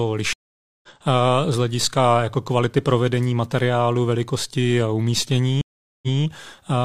liší z hlediska jako kvality provedení materiálu, velikosti a umístění. A